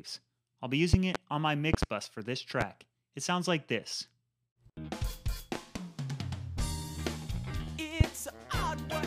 I'll be using it on my mix bus for this track. It sounds like this.